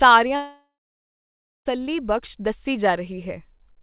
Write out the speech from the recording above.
ਸਾਰਿਆਂ ਤਸੱਲੀਬਖ਼ਸ਼ ਦੱਸੀ ਜਾ ਰਹੀ ਹੈ।